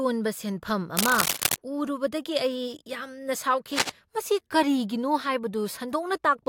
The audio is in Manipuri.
ꯑꯔꯣꯟꯕ ꯁꯦꯟꯐꯝ ꯑꯃ ꯎꯔꯨꯕꯗꯒꯤ ꯑꯩ ꯌꯥꯝꯅ ꯁꯥꯎꯈꯤ, ꯃꯁꯤ ꯀꯔꯤꯒꯤꯅꯣ ꯍꯥꯏꯕꯗꯨ ꯁꯟꯗꯣꯛꯅ ꯇꯥꯛꯄ